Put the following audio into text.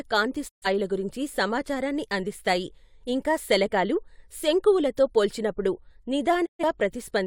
కాంతి స్థాయిల గురించి సమాచారాన్ని అందిస్తాయి, ఇంకా శలాకలు, శంకువులతో పోల్చినప్పుడు నిదానంగా